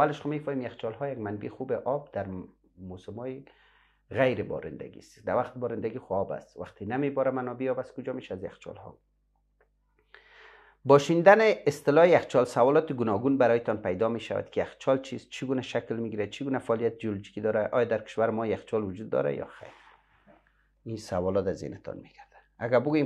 اولش خب میفهمیم یخچال ها یک منبع خوب آب در موسم های غیر بارندگی است در وقت بارندگی خواب خب است وقتی نمیباره منابع آب از کجا میشه از یخچال ها با اصطلاح یخچال سوالات گوناگون برایتان پیدا می شود که یخچال چیست چگونه شکل گیره چگونه فعالیت جیولوژیکی داره آیا در کشور ما یخچال وجود داره یا خیر این سوالات از ذهنتان اگر بگویم